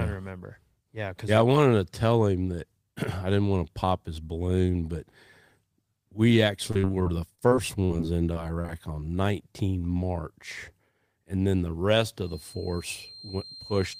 yeah. to remember. Yeah, because yeah, I wanted to tell him that I didn't want to pop his balloon, but we actually were the first ones into Iraq on 19 March, and then the rest of the force went, pushed on